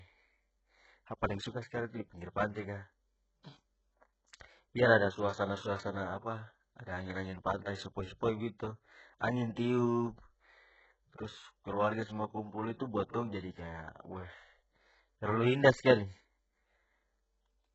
Sa paling suka skali di pinggir pante ka, biar ada suasana-suasana apa, ada angin-angin pantai sepoi-sepoi begitu to. Angin tiup trus keluarga semua kumpul itu buat tong jadi kaya terlalu indah skali.